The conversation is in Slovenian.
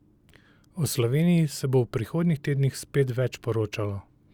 O Sloveniji se bo v prihodnjih tednih spet več poročalo.